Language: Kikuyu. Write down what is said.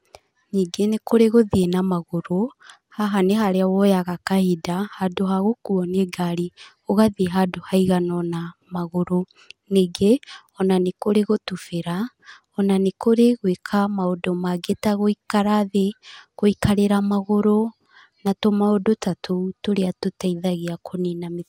nyingĩ nĩ kũrĩ gũthiĩ na magũrũ, haha nĩ harĩa woyaga kahinda handũ ha gũkuuo nĩ ngari ũgathiĩ handũ haigana ũna magũrũ. Ningĩ, ona nĩ kũrĩ gũtubĩra ona nĩ kũrĩ gwĩka maũndũ mangĩ ta gũikara thĩ, gũikarĩra magũrũ, na tũmaũndũ ta tũu tũrĩa tũteithagia kũnina